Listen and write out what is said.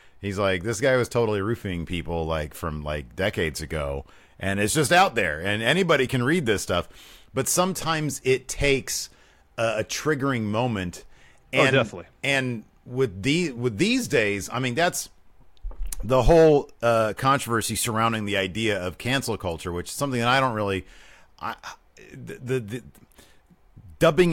he's like, this guy was totally roofing people like from like decades ago, and it's just out there, and anybody can read this stuff, but sometimes it takes a, a triggering moment. Oh, and, oh, definitely. And with the with these days, I mean that's the whole uh, controversy surrounding the idea of cancel culture, which is something that I don't really, I, the, the, the dubbing